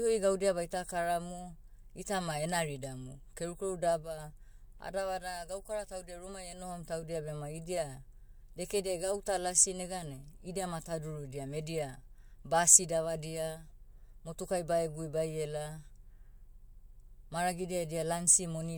hoihoi gaudia baita karamu, ita ma enaridamu. Kerukeru daba, adavada gaukara taudia rumai enohom taudia bema idia, dekediai gauta lasi neganai, idia ma tadurudiam edia, basi davadia, motukai bae gui baiela, maragidia edia lansi